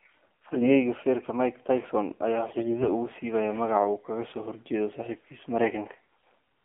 Halyeyga feerka Mike Tyson ayaa xididda u siibaya magaca uu kaga soo horjeedo saaxiibkiis Mareykanka.